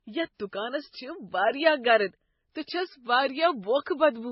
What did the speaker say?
یتھ دکانس چھےٚ واریاہ گرٕد تہٕ چھس واریاہ ووکھہ بدبو۔